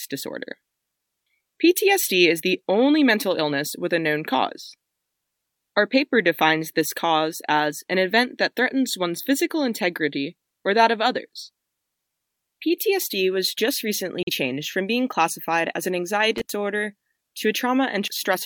disorder. PTSD is the only mental illness with a known cause. Our paper defines this cause as an event that threatens one's physical integrity or that of others. PTSD was just recently changed from being classified as an anxiety disorder to a trauma and stressor